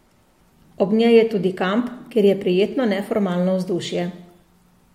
Ob njej je tudi kamp, kjer je prijetno neformalno vzdušje.